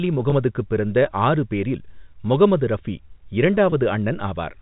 அலி முகமதுக்குப் பிறந்த ஆறு பேரில் முகமது ரஃபி இரண்டாவது அண்ணன் ஆவார்.